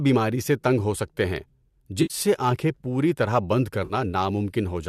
بیماری سے تنگ ہو سکتے ہیں، سے آنکھیں پوری طرح بند کرنا ناممکن ہو